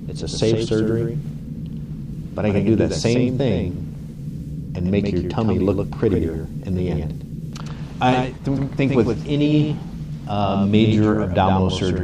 It's a safe surgery. But I can do that same thing and make your tummy look prettier in the end. I th think with any uh, major abdominal surgery,